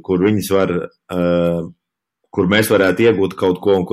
kur viņas var, eh, kur mēs varētu iegūt kaut ko un kur